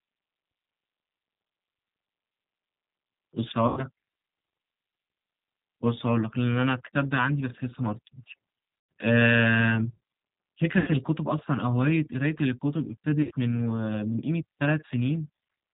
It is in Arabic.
بص هقول لك بص هقول لك لان انا الكتاب ده عندي بس لسه ما قريتوش آم، فكره الكتب اصلا او هوايه قرايه الكتب ابتدت من و- من قيمه ثلاث سنين